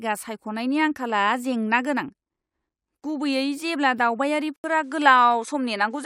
सायख'नायनि आंखालआ जेंना गोनां, गुबैयै जेब्ला दावबायारिफोरा गोलाव सम नेनांगौ